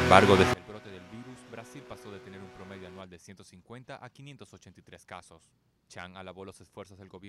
embargo, desde el brote del virus, Brasil pasó de tener un promedio anual de 150 a 583 casos. Chan alabó los esfuerzos del gobierno